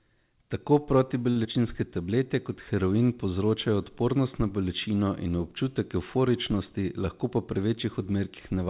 Tako protibolečinske tablete kot heroin povzročajo odpornost na bolečino in občutek evforičnosti, lahko pa pri večjih odmerkih